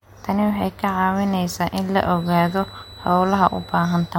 Tani waxay kaa caawinaysaa in la ogaado hawlaha u baahan